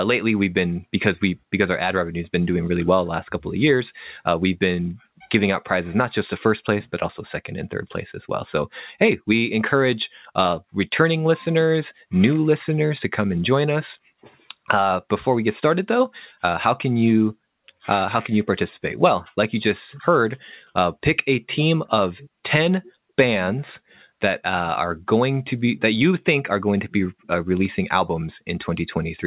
lately, we've been because we because our ad revenue's been doing really well last couple of years. Uh, we've been giving out prizes not just to first place but also second and third place as well so hey we encourage returning listeners new listeners to come and join us before we get started though how can you uh, how can you participate? Well, like you just heard, uh, pick a team of 10 bands that uh, are going to be, that you think are going to be uh, releasing albums in 2023.